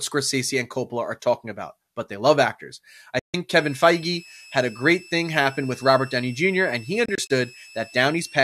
Scorsese and Coppola are talking about. But they love actors. I think Kevin Feige had a great thing happen with Robert Downey Jr., and he understood that Downey's